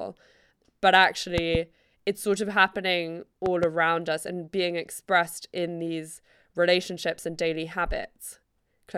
but actually it's sort of happening all around us and being expressed in these relationships and daily habits